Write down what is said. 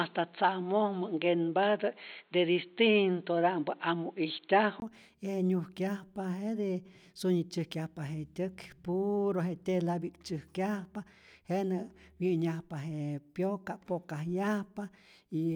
hasta tza'mojmä nkenpatä de distintoda'mpä amu' ijtyaju y jete nyujkyajpa jete sunyi tzyäjkyajpa je tyäk, puro je tyelapi'k tzyäjkyajpa, jenä wyä'nyajpa je pyoka, pokajyajpa y